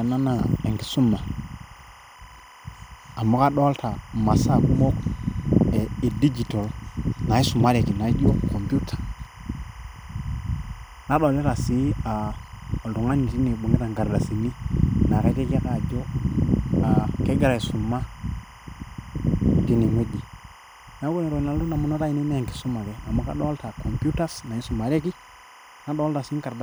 ena naa enkisuma amu kadolta imasaa kumok e digital naisumareki naijo computer nadolita sii oltung'ani tine oibung'ita inkardasini laa kaiteki ake ajo kegira aisuma tine ng'ueji neeku ore entoki nalotu indamunot ainei naa enkisuma ake amu kadolta computers naisumareki nadolita sii